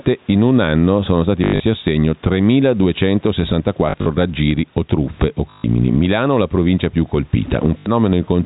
in un anno sono stati messi a segno 3.264 raggiri o truffe o crimini. Milano la provincia più colpita, un fenomeno in